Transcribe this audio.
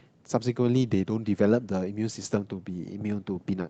subsequently they don't develop the immune system to be immune to be